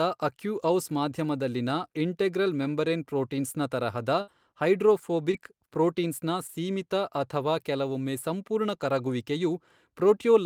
aqueous ಮಾಧ್ಯಮದಲ್ಲಿನ integral membrane proteins ನ ತರಹದ ಹೈಡ್ರೋಫೋಬಿಕ್ ಪ್ರೋಟೀನ್ಸ್ ನ ಸೀಮಿತ ಅಥವಾ ಕೆಲವೊಮ್ಮೆ ಸಂಪೂರ್ಣ ಕರಗುವಿಕೆಯು ಪ್ರೋಟಿಯೋಲೈಟಿಕ್